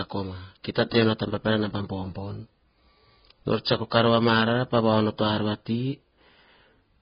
Kita tah piara naba bobon. Tam bah nor tsiakoma,